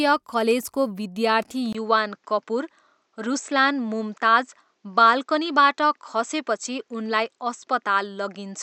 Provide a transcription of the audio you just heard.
कलेजको विद्यार्थी युवान कपुर, रुसलान मुमताज, बालकनीबाट खसेपछि उनलाई अस्पताल लगिन्छ।